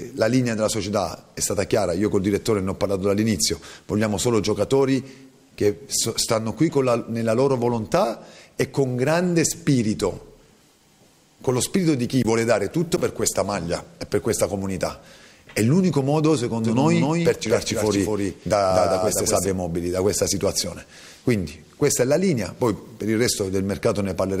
la linea della società è stata chiara, io col direttore ne ho parlato dall'inizio, vogliamo solo giocatori che stanno qui la, nella loro volontà e con grande spirito, con lo spirito di chi vuole dare tutto per questa maglia e per questa comunità. È l'unico modo, secondo noi, per tirarci fuori da, da, queste sabbie mobili, da questa situazione. Quindi questa è la linea, poi per il resto del mercato ne parlerete